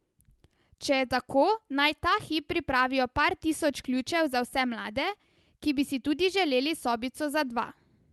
Če je tako, naj ta hip pripravijo par tisoč ključev za vse mlade, ki bi si tudi želeli sobico za dva.